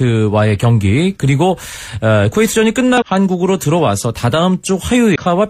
쿠웨이트와의 경기 그리고 어, 쿠웨이트전이 끝나고 한국으로 들어와서 다다음 주 화요일 자메이카와